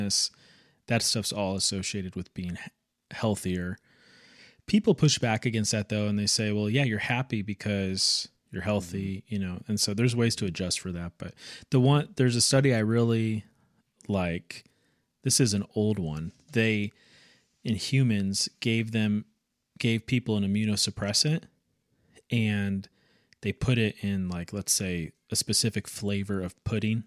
That stuff's all associated with being healthier. People push back against that though, and they say, well, yeah, you're happy because you're healthy, mm-hmm. you know. And so there's ways to adjust for that. But the one, there's a study I really like. This is an old one. They, in humans, gave them, gave people an immunosuppressant and they put it in like let's say a specific flavor of pudding.